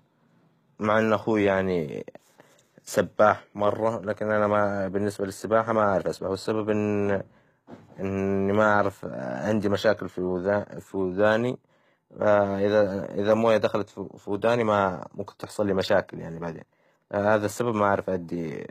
مع إن أخوي يعني سباح مرة، لكن أنا ما بالنسبة للسباحة ما أعرف أسبح والسبب إن إني ما أعرف عندي مشاكل في وداني، إذا موية دخلت في وداني ما ممكن تحصل لي مشاكل يعني بعدين هذا السبب ما تعرف أؤدي